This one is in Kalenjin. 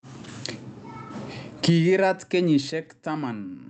Kigiraat kenyishek taman